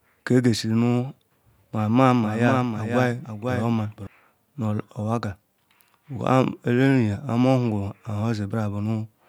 ke gesuru nu ma mazi nu ya agwa buruoma nu onwa ka, eleriya kpo ma huru osi nbram bu nu